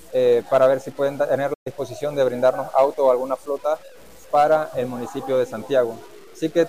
eh, para ver si pueden tener disposición de brindarnos auto o alguna flota para el municipio de Santiago. Sí que